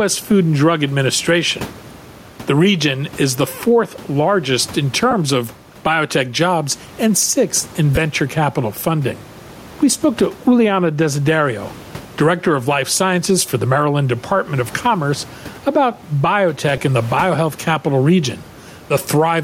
U.S. Food and Drug Administration. The region is the fourth largest in terms of biotech jobs and sixth in venture capital funding. We spoke to Ulyana Desiderio, Director of Life Sciences for the Maryland Department of Commerce, about biotech in the biohealth capital region, the thriving